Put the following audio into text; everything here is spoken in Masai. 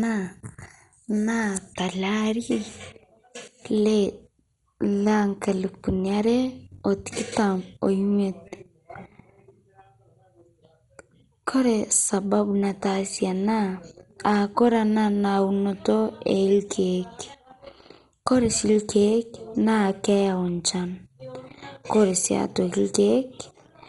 naa talaa aari le naa nkalupuni aare otikitaam oimiet. Kore sababu nataasie ana aa kore ana naa unotii e lkiek. Kore shii lkiek naa keiyau nchaan kore sii aitokii lkiek